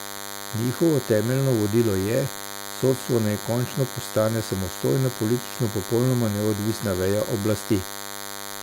Njihovo temeljno vodilo je: "Sodstvo naj končno postane samostojna politično popolnoma neodvisna veja oblasti".